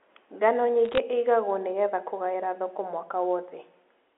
Ngano nyingĩ ĩgagwo nĩgetha kũgaĩra thoko mwaka wothe.